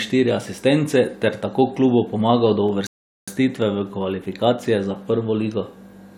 štiri asistence ter tako klubu pomagal do uvrstitve v kvalifikacije za prvo ligo.